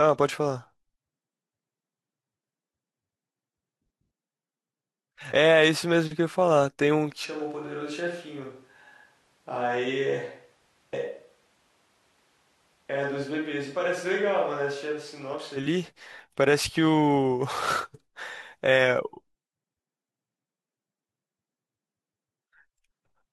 ah, pode falar. É, é isso mesmo que eu ia falar. Tem um que chama o Poderoso Chefinho. Aí é, é dos bebês. E parece legal, mano. Assisti a sinopse ali. Parece que o. É,